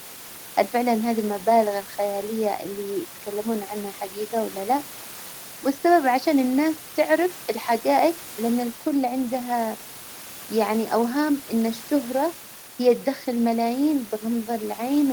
هل فعلا هذي المبالغ الخيالية اللي يتكلمون عنها حجيجة ولا لا? والسبب عشان الناس تعرف الحجائج، لإن الكل عندها يعني أوهام إن الشهرة هي تدخل ملايين بغمض العين